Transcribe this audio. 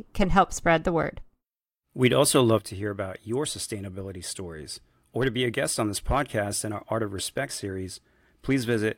can help spread the word. We'd also love to hear about your sustainability stories or to be a guest on this podcast in our Art of Respect series. Please visit